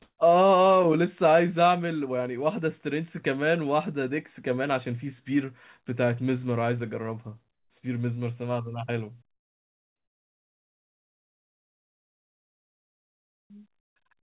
اه اه ولسه عايز اعمل يعني واحدة سترينس كمان واحدة ديكس كمان عشان في سبير بتاعت مزمر عايز اجربها سبير مزمر سمعت انها حلو